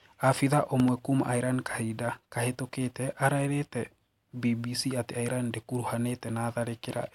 Abitha ũmwe kuuma Iran kahinda kahituku arairite BBC ati Iran ndikuruhanite na tharikira